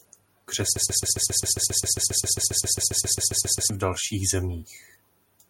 Křesťané v dalších zemích.